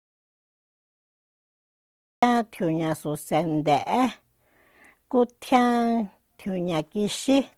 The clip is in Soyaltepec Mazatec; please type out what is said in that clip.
tjian suse nde'e ku tjian tjiuña kixi